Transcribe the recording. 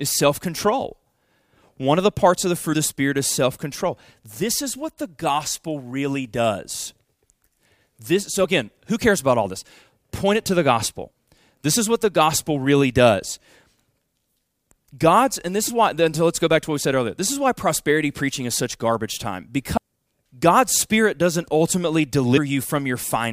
is self-control. One of the parts of the fruit the spirit is self-control. This is what the gospel really does. This so again, who cares about all this? Point it to the gospel. This is what the gospel really does. God's, and this is why, until let's go back to what we said earlier. This is why prosperity preaching is such garbage time because God's Spirit doesn't ultimately deliver you from your